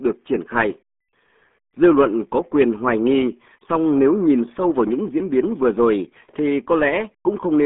được triển khai? Dư luận có quyền hoài nghi, song nếu nhìn sâu vào những diễn biến vừa rồi thì có lẽ cũng không